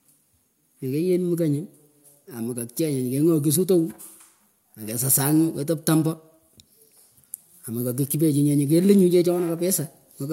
kikiyin mko nyun ombo kachengh akengognichuh sutow akesasakh ketah ptambuh aah kakipechoh kakkuluh chechonah kapisa